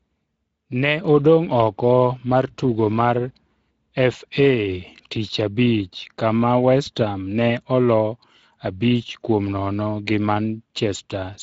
Ne odong' oko mar tugo mar FA tich abich kama West Ham ne olo abich kuom nono gi Manchester